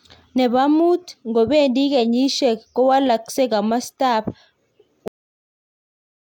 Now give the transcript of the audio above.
Nebo muut - ngopendi kenyisiek kowalaksei komastab